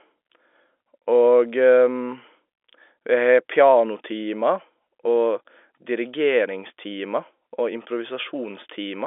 Og vi har pianotimer og dirigeringstimer og improvisasjonstimer.